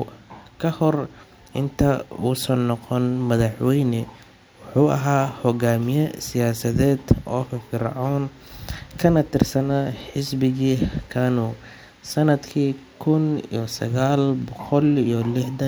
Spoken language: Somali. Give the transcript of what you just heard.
Kahor inta uusan noqon madaxweyne, wuxuu ahaa hoggaamiye siyaasadeed oo firfircoon kana tirsanaa xisbigii KANU. Sannadkii kun iyo sagaal boqol iyo lixdan